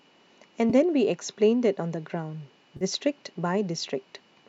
and then we explained it on the ground district by district